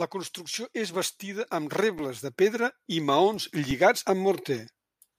La construcció és bastida amb rebles de pedra i maons lligats amb morter.